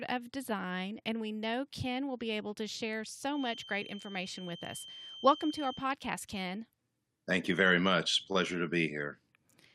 of Design, and we know Ken will be able to share so much great information with us. Welcome to our podcast, Ken. Thank you very much. Pleasure to be here.